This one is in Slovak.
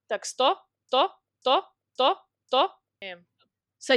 tak 100, neviem, 70